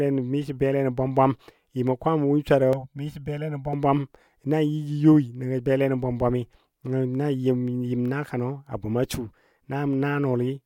nən bele nən bwam bwam, yɨmo kwamo win swari miso bele nən bwam bwam, na yɨ jə yoi, nəngɔ bele nən bwam bwam mi nənngɔ nə yɨm nakanɔ a bʊm a su na naa nɔɔli n